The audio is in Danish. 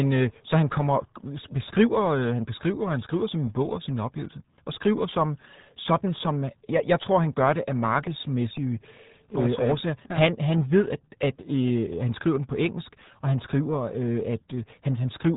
øh, så han kommer, beskriver, øh, han beskriver, han skriver som en bog og sin oplevelse og skriver som sådan, som jeg, jeg tror, han gør det af markedsmæssige øh, årsager. Ja. Han, han ved, at, at øh, han skriver den på engelsk, og han skriver, øh, at, øh, han, han skriver,